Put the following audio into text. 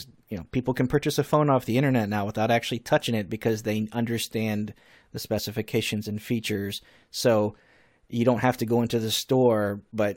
you know people can purchase a phone off the internet now without actually touching it because they understand the specifications and features so you don't have to go into the store but